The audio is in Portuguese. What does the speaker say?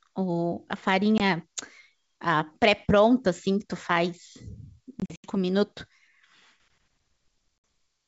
o- a farinha a pré-pronta, assim, que tu faz em cinco minutos.